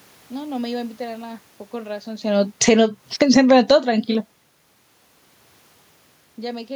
No, no me iba a invitar a nada. O razón, se no, se no, se notó, tranquilo. Ya me